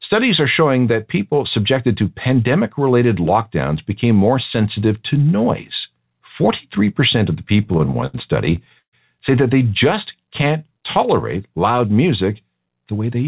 Studies are showing that people subjected to pandemic related lockdowns became more sensitive to noise. 43% of the people in one study say that they just can't tolerate loud music the way they